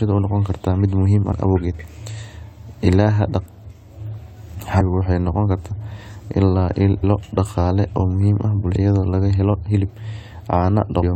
u noqoni kartaa oge ariga waxee noqoni kartaa iyada oo laga helo cana hilib iyo